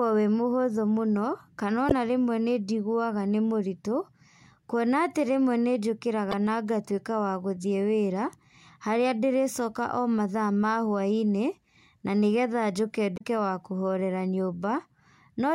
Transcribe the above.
wĩ mũhũthũ mũno, kana ona rĩmwe nĩnjiguaga nĩ mũritũ, kuona atĩ rĩmwe nĩnjũkĩraga na ngatuĩka wa gũthiĩ wĩra, harĩa ndĩrĩcoka mathaa ma hwainĩ, na nĩgetha njũke ndũĩke wa kũhorera nyũmba, no